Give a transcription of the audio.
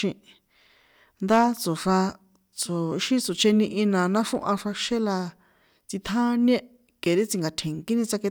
ndá tso̱xra, tso̱xí tsochenihi na naxrjóha xraxé la tsꞌiṭjáñé ke ri tsi̱na̱tje̱nkíni